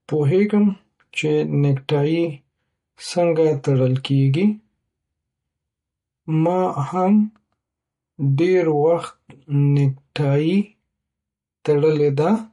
پوهیږم چی نیکټایی سنګه ټړل کیږی، ما هم ډیر وخت نیکټای تړلی د،